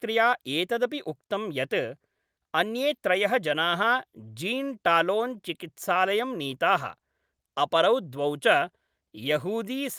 एतदपि उक्तं यत् अन्ये त्रयः जनाः जीन् टालोन् चिकित्सालयं नीताः, अपरौ द्वौ च